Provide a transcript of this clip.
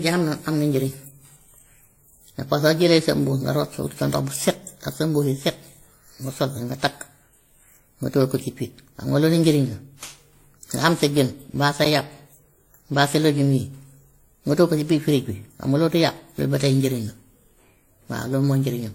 de am am na njëriñ, na pa- soo jëlee sa mbuus nga root foofu sa ndox bu set ak sa mbuus yu set mu sol ko nga takk, nga dugal ko ci biir xam nga loolu njëriñ la, nga am sa jën mbaa sa yàpp mbaa sa légumes yii nga dugal ko ci biir fridge bi xam nga loolu du yàqu loolu ba tey njëriñ la, waa loolu mooy njëriñam.